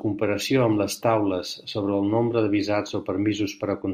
comparació amb les taules sobre el nombre de visats o permisos per a